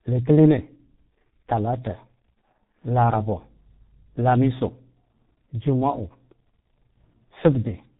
Litline, talata, larabo, lamiso, jumma'o, sabde,